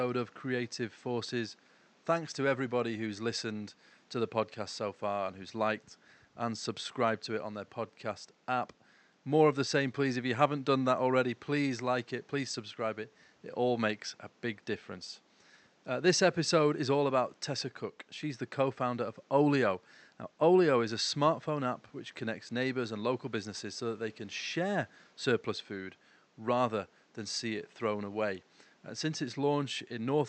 of Creative Forces. Thanks to everybody who's listened to the podcast so far and who's liked and subscribed to it on their podcast app. More of the same, please. If you haven't done that already, please like it, please subscribe it. It all makes a big difference. Uh, this episode is all about Tessa Cook. She's the co founder of Olio. Now, Olio is a smartphone app which connects neighbours and local businesses so that they can share surplus food rather than see it thrown away. Uh, since its launch in North